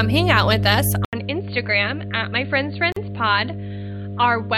hang out with us on Instagram at My Friends Friends Pod, our